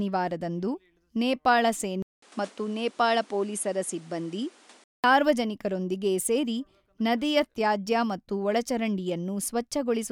ಶನಿವಾರದಂದು, ನೇಪಾಳ ಸೇನೆ ಮತ್ತು ನೇಪಾಳ ಪೊಲೀಸರ ಸಿಬ್ಬಂದಿ, ಸಾರ್ವಜನಿಕರೊಂದಿಗೆ ಸೇರಿ ನದಿಯ ತ್ಯಾಜ್ಯ ಮತ್ತು ಒಳಚರಂಡಿಯನ್ನು ಸ್ವಚ್ಛಗೊಳಿಸುತ್ತಾರೆ.